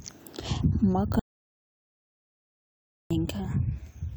Makororon eng' kaa